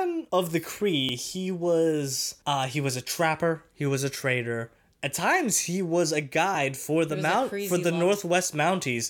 of the Cree. He was uh, he was a trapper. He was a trader. At times, he was a guide for the mount for the Northwest Mounties